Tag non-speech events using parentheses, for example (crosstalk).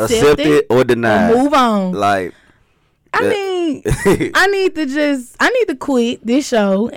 accept it, it, or deny. Or move on. Like I that. mean, (laughs) I need to just I need to quit this show,